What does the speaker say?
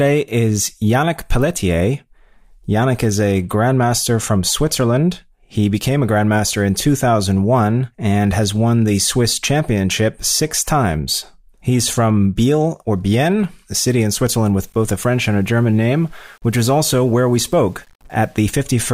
today is Yannick Pelletier. Yannick is a grandmaster from Switzerland. He became a grandmaster in 2001 and has won the Swiss championship six times. He's from Biel or Bienne, a city in Switzerland with both a French and a German name, which is also where we spoke at the 51st